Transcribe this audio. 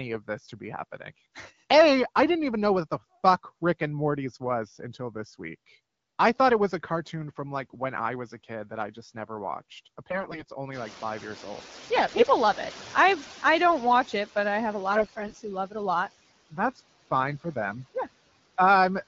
of this to be happening. a, I didn't even know what the fuck Rick and Morty's was until this week. I thought it was a cartoon from like when I was a kid that I just never watched. Apparently, it's only like five years old. Yeah, people love it. I've I don't watch it, but I have a lot of friends who love it a lot. That's fine for them. Yeah. Um,